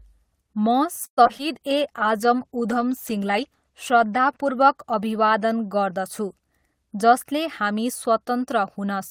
म सहिद ए आजम उधम सिंहलाई श्रद्धापूर्वक अभिवादन गर्दछु जसले हामी स्वतन्त्र हुन